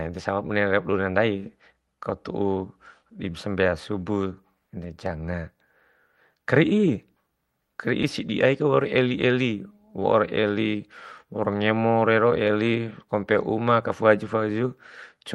ede samap bune bune ndai, kau tu'u dim sambea subu, ngahi janga. Kri'i, kri'i sidi aika waur eli eli, waura eli, waura ngemo rero eli kompe uma aka fu'u haju fu'u